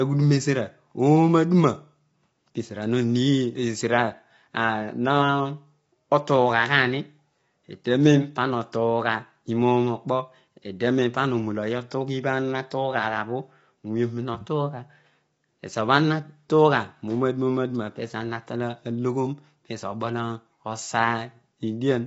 taghudun ezura omo aduna pezina honeed ezina bho tuu gha ghazii edianem pana otuugha imoom okpo eduanen parna oroula otuugha who ona na tuugha gha bho ove oni notuugha ezobho ana duugha obiaduna onaduna bho pezo ana naloghon ezo obol esa edian